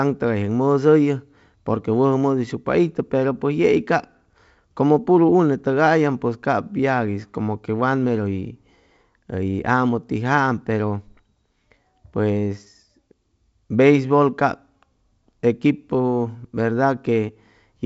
tʉgay mʉdʉyʉ porque wʉjʉ mʉdʉyshucpa itʉ pero pues yei cap como puru unetʉgay am pues cap yagui como que way mero hʉy amʉtijaam pero pues beisbol cap equipu verda que ye